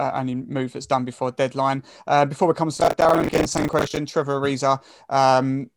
uh, only move that's done before deadline. Uh, before we come to that, Darren again, same question. Trevor Ariza, um,